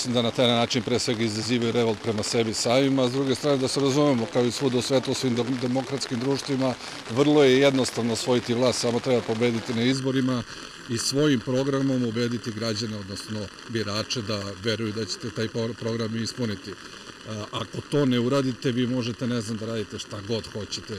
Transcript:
da na taj način pre svega izazivaju revolt prema sebi samima. S druge strane, da se razumemo, kao i svuda u svetu, svim demokratskim društvima, vrlo je jednostavno osvojiti vlast, samo treba pobediti na izborima i svojim programom ubediti građane, odnosno birače, da veruju da ćete taj program ispuniti. Ako to ne uradite, vi možete, ne znam, da radite šta god hoćete.